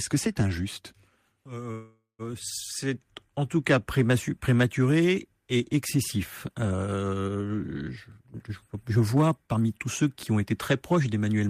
Est-ce que c'est injuste euh, C'est en tout cas prématuré excessif. Euh, je, vois parmi tous ceux qui ont été très proches d'Emmanuel